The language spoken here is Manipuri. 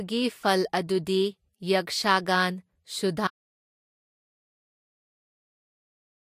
ꯐꯜ ꯑꯗꯨꯗꯤ ꯌꯛꯁꯥꯒꯥꯟ ꯁꯨꯗꯥꯟꯕꯔꯖꯨꯅ